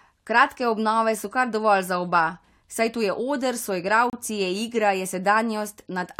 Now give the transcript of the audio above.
Kratke obnove so kar dovolj za oba, saj tu je oder, so igralci, je igra, je sedanjost nad